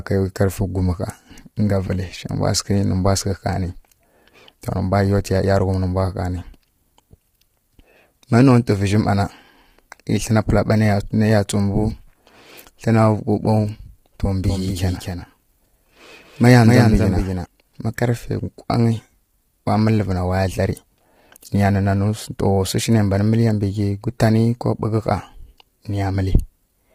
aki karfe gum ɦaa nga vǝllǝ zje mbwa sǝghi nǝ mbwa sǝghi njihi nǝ mbwa yotiya ˈyarǝghum nǝmbwa ɦaani ma nontǝ vǝzji ma na e tlǝna pǝla ɓa neya tsu mǝlu tlǝna vwughǝ ɓau to mbǝ ghi yi kenan maya ndza mbǝ ghi na ma karfe nkwanyi wa mǝllǝvǝ na waya tlari niya nǝnani mi wa wsu shi ne mbanǝ mǝllǝya mbǝ ghi gutani ko ɓughǝ ɦaa niya mǝli